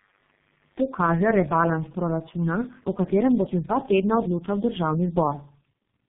To kaže rebalans proračuna, o katerem bo čez dva tedna odločal državni zbor.